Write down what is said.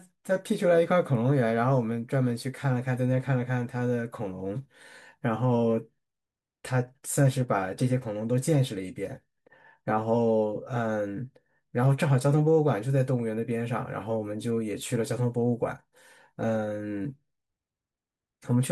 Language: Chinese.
他辟出来一块恐龙园，然后我们专门去看了看，在那看了看他的恐龙，然后他算是把这些恐龙都见识了一遍。然后嗯，然后正好交通博物馆就在动物园的边上，然后我们就也去了交通博物馆，嗯，我们去